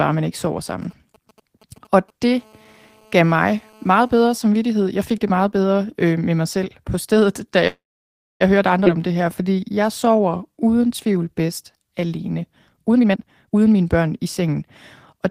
bare, at man ikke sover sammen. Og det gav mig meget bedre samvittighed. Jeg fik det meget bedre øh, med mig selv på stedet, da jeg hørte andre om det her, fordi jeg sover uden tvivl bedst alene. Uden min mand, uden mine børn i sengen.